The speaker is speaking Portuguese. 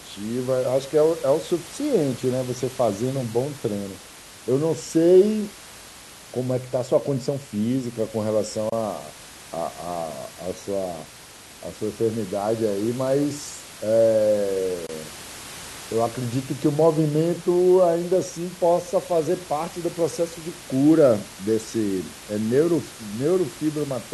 ativa. Eu Acho que é, o- é o suficiente, né? Você fazendo um bom treino. Eu não sei como é que está a sua condição física com relação à a, a, a, sua, a sua enfermidade aí, mas eh, eu acredito que o movimento ainda assim possa fazer parte do processo de cura desse é neuro, neurofibromatose,